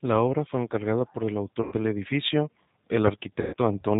La obra fue encargada por el autor del edificio, el arquitecto Antonio